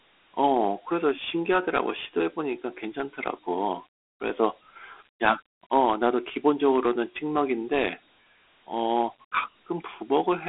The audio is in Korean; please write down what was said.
어, 그래서 신기하더라고. 시도해 보니까 괜찮더라고. 그래서 약 어, 나도 기본적으로는 찍먹인데 어, 가끔 부먹을